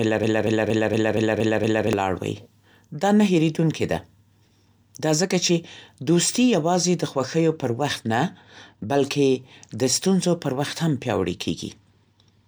ولاړ وئ. دا نه هېریدونکې ده. دا ځکه چې دوستي یوازې د خوښیو پر وخت نه، بلکې د ستونزو پر وخت هم پیاوړې کېږي.